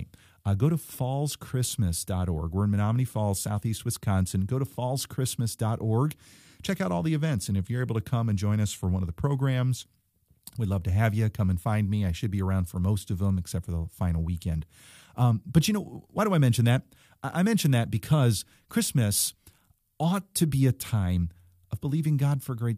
Uh, go to fallschristmas.org. We're in Menomonee Falls, southeast Wisconsin. Go to fallschristmas.org check out all the events. And if you're able to come and join us for one of the programs, We'd love to have you come and find me. I should be around for most of them, except for the final weekend. Um, but you know, why do I mention that? I mention that because Christmas ought to be a time of believing God for great